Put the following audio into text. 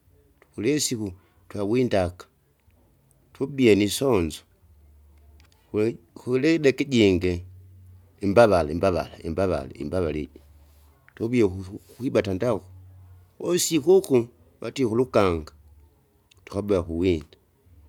tukulisiku twawindaga, tubie nisonzo, wei kulideki ijinge, imbavara imbavara imbavare imbavare iji, tubie ukusu kwibata ndau, usikuku vatie kulukanga, tukabea kuwinda,